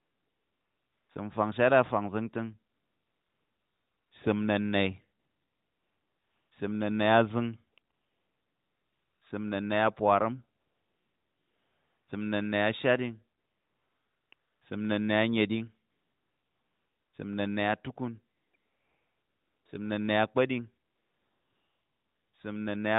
ìsəm fangshat afangzəngta̱ng, ìsəm nna̱ne, ìsəm nna̱ne aparəm, ìsəm nna̱ne ashatɗing, ìsəm nna̱ne nnəɗing, ìsəm nna̱ne atukun, ìsəm nna̱ne akpa̱ɗing, ìsəm nna̱ne